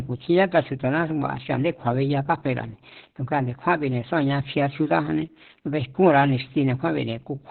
ku̱ tjin yáka chju̱ta̱ná xi a̱nde kju̱a̱beya káfera̱ nde̱kjúánbine̱, sá ku̱nia siudájané bejkúnra̱a ni̱xti nde̱kjúánbi̱ne̱ kukjúán